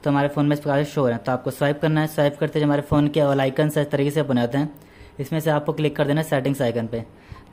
तो हमारे फ़ोन में इस प्रकार से शोर हैं तो आपको स्वाइप करना है स्वाइप करते जो हमारे फ़ोन के ऑल आइकन्स हैं इस तरीके से अपने होते हैं इसमें से आपको क्लिक कर देना है सेटिंग्स आइकन पर